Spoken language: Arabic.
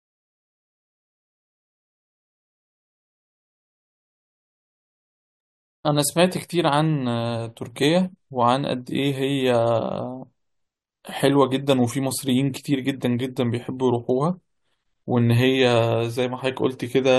أنا سمعت كتير عن آه، تركيا وعن قد إيه هي حلوة جدا وفي مصريين كتير جدا جدا بيحبوا يروحوها وإن هي زي ما حضرتك قلت كده